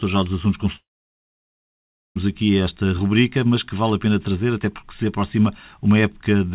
dos Assuntos Consulares, aqui esta rubrica, mas que vale a pena trazer, até porque se aproxima uma época